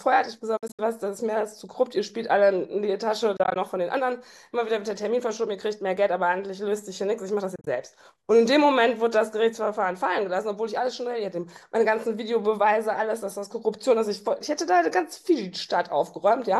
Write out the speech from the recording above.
gefeuert. Ich habe gesagt, wisst ihr was, das ist mir alles zu korrupt. Ihr spielt alle in die Tasche da noch von den anderen. Immer wieder wird der Termin verschoben, ihr kriegt mehr Geld, aber eigentlich löst sich hier nichts, ich mache das jetzt selbst. Und in dem Moment wird das Gerichtsverfahren fallen gelassen, obwohl ich alles schon erledigt habe. Meine ganzen Videobeweise, alles, dass das Korruption ist. Ich, ich hätte da ganz viel Stadt aufgeräumt, ja.